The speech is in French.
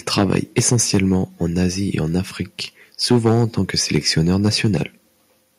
travaille essentiellement en Asie et en Afrique, souvent en tant que sélectionneur national.